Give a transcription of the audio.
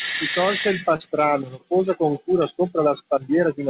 tolse il pastrano, lo pose con cura sopra la spalliera di una